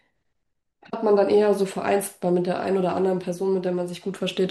hat man dann eher so vereinzelt mal mit der einen oder anderen Person, mit der man sich gut versteht,